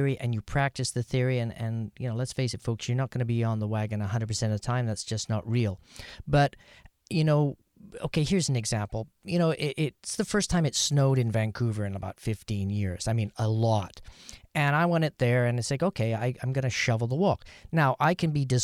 and you practice the theory and and you know let's face it folks you're not going to be on the wagon 100% of the time that's just not real but you know okay here's an example you know it, it's the first time it snowed in vancouver in about 15 years i mean a lot and I want it there. And it's like, okay, I, am going to shovel the walk. Now, I can be